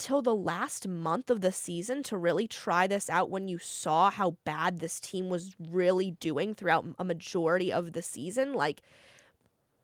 until the last month of the season to really try this out when you saw how bad this team was really doing throughout a majority of the season. Like,